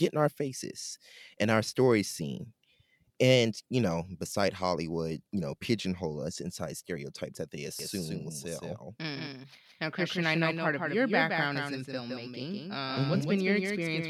get in our faces and our stories seen and you know beside hollywood you know pigeonhole us inside stereotypes that they assume will sell mm. now christian i know part of your background is in filmmaking um, mm-hmm. what's been your experience